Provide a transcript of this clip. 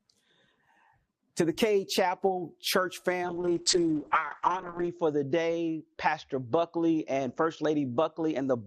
To the Cade Chapel church family, to our honoree for the day, Pastor Buckley and First Lady Buckley and the